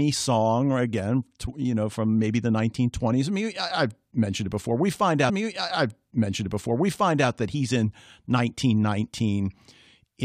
song, or again, you know, from maybe the 1920s. I mean, I, have mentioned it before. We find out that he's in 1919 in